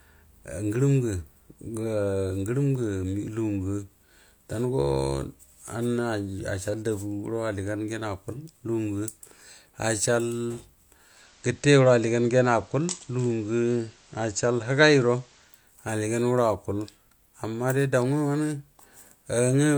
mənna ngərem lugu gwə dan acral dabu anoro allisan gyen akaəl. lugu nwə acral gəte guəro alliy yen akual, lugunswe luyigwe acral həgay guəro alligan guəro akuəl. amma dey dou uhn